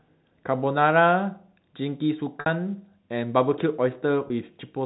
Carbonara Jingisukan and Barbecued Oysters with